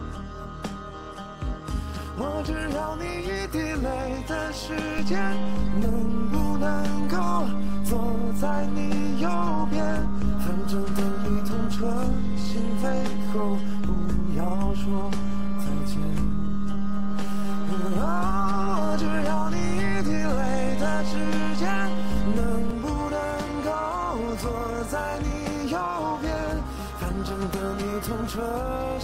我只要你一滴泪的时间，能不能够坐在你右边？反正等你痛彻心扉后，不要说再见。我只要你一滴泪的时间，能不能够坐在你右边？反正等你痛彻